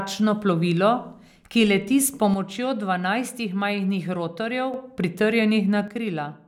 zračno plovilo, ki leti s pomočjo dvanajstih majhnih rotorjev, pritrjenih na krila.